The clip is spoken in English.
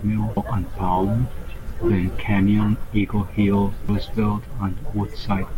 Carmel, and Palm then Canyon, Eagle Hill, Roosevelt, and Woodside